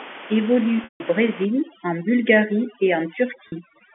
évolue Brésil, en Bulgarie et en Turquie.